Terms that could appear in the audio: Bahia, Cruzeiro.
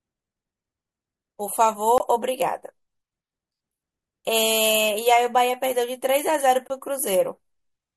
Por favor, obrigada. É, e aí o Bahia perdeu de três a 0 pro Cruzeiro.